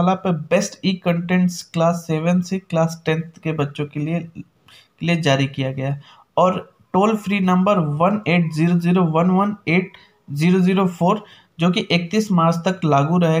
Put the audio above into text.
पर best e contents class seven से class tenth के बच्चों के लिए लिए जारी किया गया है और toll free number one eight zero zero one one eight zero zero four जो कि इकतीस मार्च तक लागू रहेगा